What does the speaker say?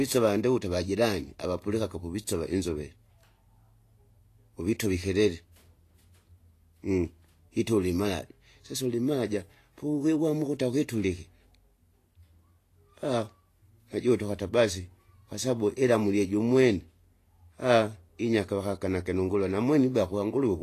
vise vandeute vajirani avapulikake puvisova inzovere, uvitove ikelele itole imaraja, sasa ulimaraja po gwigwamua ukuti aukitulike najuta ukata basi, kwasabu ilamulie jumwene, inyaka wakakanake nungura nungurya namwene iba kwanguruwe